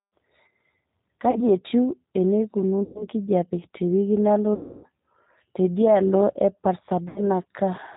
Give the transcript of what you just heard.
kaji etiu eneikununo enkijiape tewiki nalotu teidialo e pasadena ca